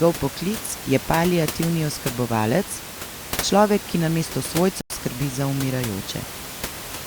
Njegov poklic je paliativni oskrbovalec, človek, ki namesto svojcev skrbi za umirajoče.